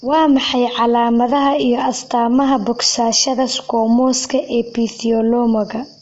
Waa maxay calaamadaha iyo astaamaha bogsashada squamouska epitheliomaga?